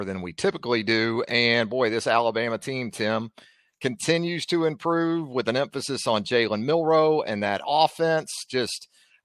than we typically do. And boy, this Alabama team, Tim, continues to improve with an emphasis on Jalen Milroe and that offense. Just